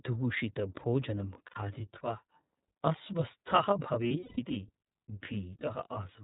दूषितभोजनं खादित्वा अस्वस्थः भवेयमिति भीतः आसम्।